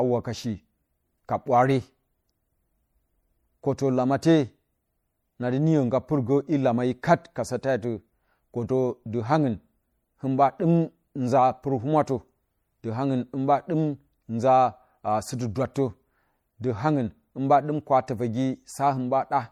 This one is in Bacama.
wakashi ka ɓwaare kotə lamare na niyə na purgəi lamani kat ka satati kotə dɨ hangu hinɓa dɨm nza purəhumatə dɨ haunan hu ba dɨm nza sɨtɨ dwattə dɨ haungu hu ɓa ɗim kwatərəge sa hin ɓa ɗa